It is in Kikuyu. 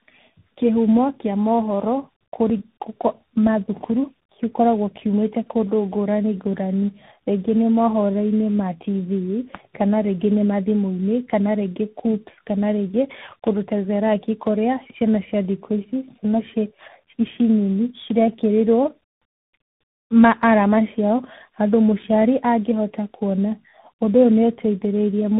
Kĩhumo kĩa mohoro kũri kũ ma thukuru, gĩkoragwo kiumĩte kũndũ ngũrani ngũrani, rĩngĩ nĩ mohoro-inĩ ma TV kana rĩngĩ nĩ mathimũ-inĩ kana rĩngĩ KUCCPS kana rĩngĩ, kũndũ ta zeraki kũrĩa ciana cia thikũ ici, nĩ ci, ici nini, cirekĩrĩrwo ma arama ciao handũ mũciari angĩhota kuona, ũndũ ũyũ nĩũteithĩrĩirie